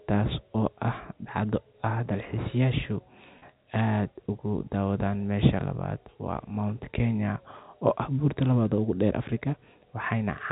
taas oo ah hada dalxiisayashu aad ugu dawaadan mesha waa Mount Kenya oo burta ugu deer Africa waaxeyna